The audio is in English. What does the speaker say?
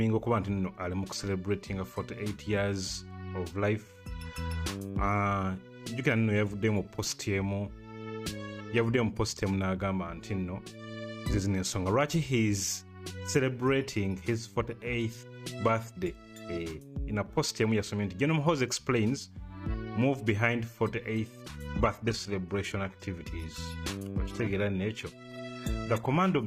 okuba nti nno ali mu kucelebratinga 48 years of life ah, jukira nno yavuddeyo mu posti emu yavuddeyo mu posti emu n'agamba nti nno zizina ensonga lwaki heis celebrating his 48th birthday eh. in a post yemu yasomye nti genom hose explains move behind 48th birthday celebration activities okitegeera nekyo the command of